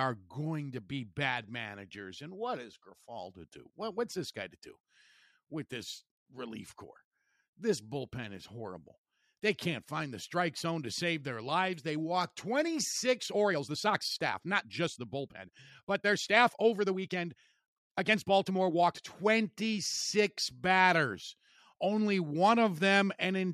are going to be bad managers. And what is Grifol to do? What, what's this guy to do with this relief corps? This bullpen is horrible. They can't find the strike zone to save their lives. They walked 26 Orioles, the Sox staff, not just the bullpen, but their staff over the weekend against Baltimore walked 26 batters, only one of them an